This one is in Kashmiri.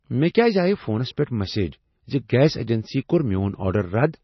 مےٚ کیاز آیہ فونس پیٹھ مسیج ز گیس ایجنسی کوٚر میون آرڈر رد؟